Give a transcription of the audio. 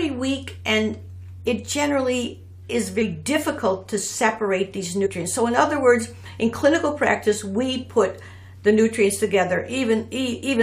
weak and it generally is very difficult to separate these nutrients. So in other words, in clinical practice, we put the nutrients together, even even